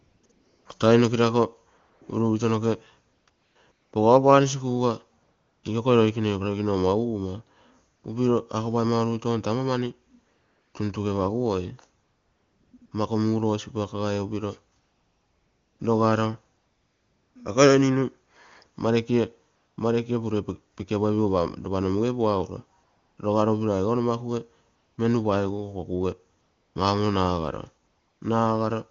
Time nokegere ako urugito pogommau fence kuugu, iko roi kene ama umogai, aga paigomma urugitogo taa maumani tuntugepaguoi. mma ako muro spak gaie upiro aoi ninu marekee pure pikiopoipugu ropanomuge puaguro. Rogaro upiro nagaro toiparo,